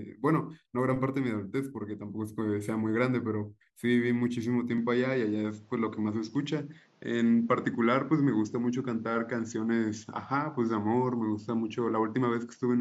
bueno, no gran parte de mi adultez porque tampoco es que sea muy grande, pero sí viví muchísimo tiempo allá y allá es pues lo que más se escucha. En particular, pues me gusta mucho cantar canciones, ajá, pues de amor, me gusta mucho, la última vez que estuve en